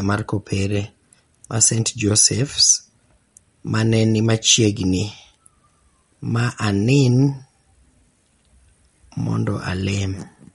mar Kopere ma St Joseph�s ma ne ni machiegni, ma Anin, mondo alem.